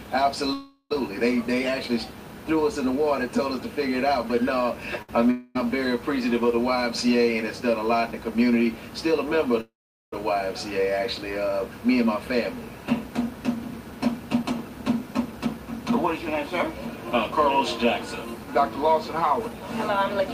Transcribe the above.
Absolutely. They they actually threw us in the water and told us to figure it out. But no, I mean, I'm very appreciative of the YMCA, and it's done a lot in the community. Still a member of the YMCA, actually, uh, me and my family. What is your name, sir? Uh, Carlos Jackson. Dr. Lawson Howard. Hello, I'm